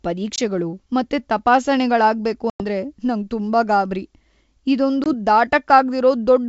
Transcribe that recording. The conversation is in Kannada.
ಪರೀಕ್ಷೆಗಳು ಮತ್ತೆ ತಪಾಸಣೆಗಳಾಗ್ಬೇಕು ಅಂದ್ರೆ ನಂಗ್‌ ತುಂಬಾ ಗಾಬ್ರಿ. ಇದೊಂದು ದಾಟಕ್ಕಾಗ್ದಿರೋ ದೊಡ್ಡ್